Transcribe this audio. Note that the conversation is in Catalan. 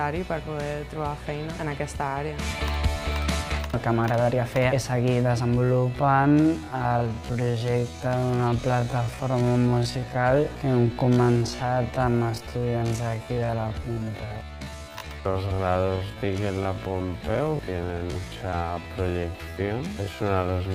per poder trobar feina en aquesta àrea. El que m'agradaria fer és seguir desenvolupant el projecte d'una plataforma musical que hem començat amb estudiants d'aquí de la Punta. Los grados TIC en la Pompeu tienen mucha proyección. Es una de las